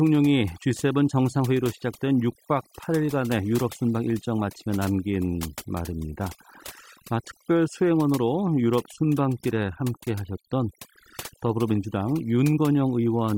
대통령이 G7 정상회의로 시작된 6박 8일간의 유럽 순방 일정 마치며 남긴 말입니다. 아, 특별 수행원으로 유럽 순방길에 함께 하셨던 더불어민주당 윤건영 의원